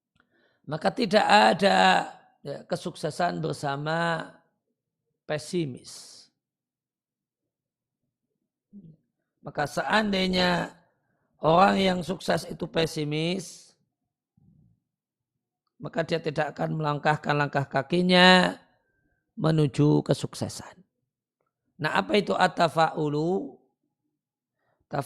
Maka tidak ada ya, kesuksesan bersama pesimis. Maka seandainya orang yang sukses itu pesimis, maka dia tidak akan melangkahkan langkah kakinya menuju kesuksesan. Nah apa itu atafaulu?